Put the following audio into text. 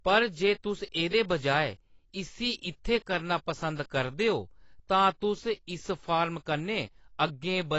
पर, जे तुस एह्‌‌‌दे बजाए इस्सी इत्थै करना पसंद करदे ओ, तां तुस इस फार्म कन्नै अग्गें